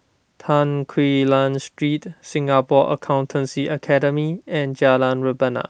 Tan Quee Lan Street Singapore Accountancy Academy and Jalan Rebana